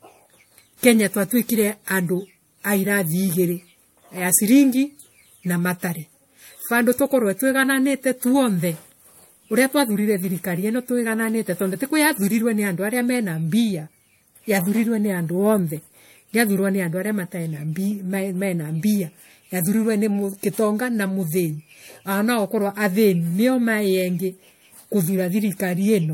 Kenya twatuikire andua irathi igirii; ya silingi na matari. Vandu tukorwe twigananiite tuonthe. uria twathunire thirikari iino twigananite. Tondu tikwa yathurirwe ni andu aria maina mbia. yathurirwe ni andu onthe. Ndiathurwa ni andu aria mataina mbia,. Maiina mbia yathurirwe ni gitonga na muthini. Anookorwa athiri nio maii engi kuthura thirikari iino.